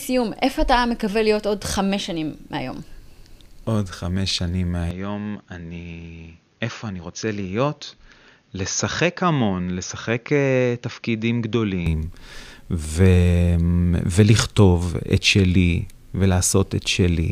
סיום, איפה אתה מקווה להיות עוד חמש שנים מהיום? עוד חמש שנים מהיום, אני... איפה אני רוצה להיות? לשחק המון, לשחק אה, תפקידים גדולים, ו... ולכתוב את שלי, ולעשות את שלי,